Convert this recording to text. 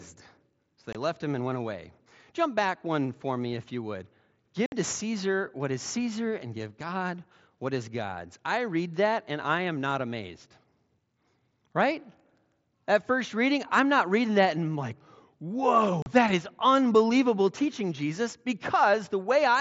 So they left him and went away. Jump back one for me, if you would. Give to Caesar what is Caesar, and give God what is God's. I read that, and I am not amazed. Right? At first reading, I'm not reading that and I'm like, Whoa, that is unbelievable teaching, Jesus, because the way